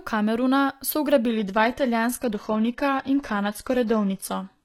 Kameruna so ugrabili dva italijanska duhovnika in kanadsko redovnico.